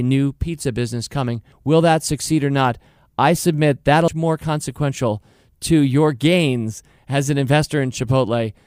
new pizza business coming. Will that succeed or not? I submit that'll more consequential to your gains as an investor in Chipotle